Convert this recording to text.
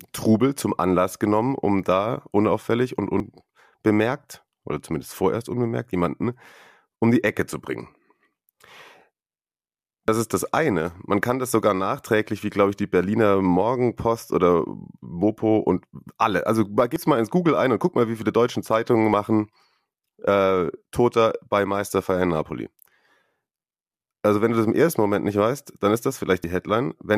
Trubel zum Anlass genommen, um da unauffällig und unbemerkt oder zumindest vorerst unbemerkt, jemanden um die Ecke zu bringen. Das ist das eine. Man kann das sogar nachträglich, wie glaube ich die Berliner Morgenpost oder Mopo und alle. Also geb's mal ins Google ein und guck mal, wie viele deutsche Zeitungen machen äh, Toter bei Meisterfeier in Napoli. Also wenn du das im ersten Moment nicht weißt, dann ist das vielleicht die Headline. Wenn